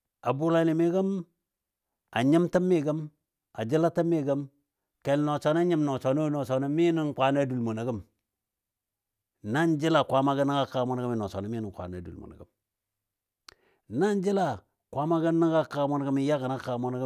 A bʊlalɨ mi gəm, a nyimtəm mi gəm a jəlatəm mi gəm kel nɔswam n nyim nɔswanɔ wo nɔswanɔ mi nən kwaan a dul mʊnɔ gəm. Nan jəla Kwaamagɔ nəngɔ a kəga mʊnɔ gəmi nɔswanɔ mi nən kwaan a dul mʊnɔ gəm. Nan jəla Kwaamagɔ nəngɔ a kəga mʊnɔ gəm n ya gən a kəga mʊno